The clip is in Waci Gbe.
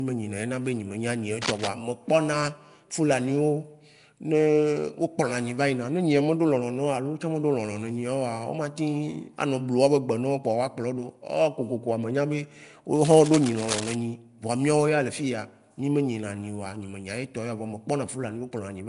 me nyina nyio, ena be nye me nya nyi ya tɔ, vɔa, me kpɔna fulaniwo, né wo pklɔna nyi va yina, ne nyia me ɖo lɔlɔ̃ nawo alo woatsã me ɖo lɔlɔ̃ nɛ nyiawoa, o ma teŋ a nɔ blu woabe gbe nawo kpoa, woa kplɔ wó ɖoo. Ewã kokoko me nya be wohã o ɖo lɔlɔ̃ ne nyi, vɔ miawo ya le fiyea, mi me nyina nyioa, nye me nya etɔ yao. vɔ me kpɔna kplɔna nyi